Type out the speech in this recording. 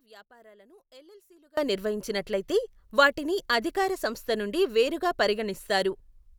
వ్యాపారాలను ఎల్ఎల్సిలుగా నిర్వహించినట్లయితే, వాటిని అధికార సంస్థ నుండి వేరుగా పరిగణిస్తారు.